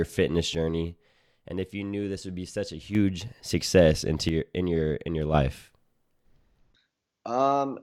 fitness journey, and if you knew this would be such a huge success into your in your in your life. Um,